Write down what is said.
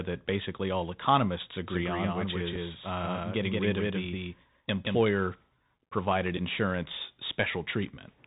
that basically all economists agree on, which is uh, getting rid of the employer provided insurance special treatment.